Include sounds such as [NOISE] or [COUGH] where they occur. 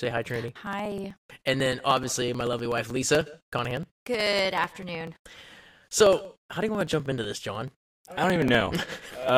say hi, Trinity? Hi. And then obviously my lovely wife, Lisa Conahan. Good afternoon. So, how do you want to jump into this, John? I don't even know. [LAUGHS]